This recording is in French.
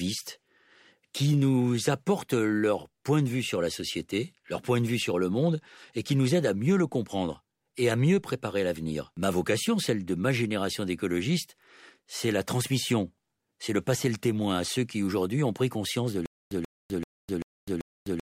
activistes, qui nous apportent leur point de vue sur la société, leur point de vue sur le monde, et qui nous aident à mieux le comprendre et à mieux préparer l'avenir. Ma vocation, celle de ma génération d'écologistes, c'est la transmission, c'est le passer le témoin à ceux qui aujourd'hui ont pris conscience de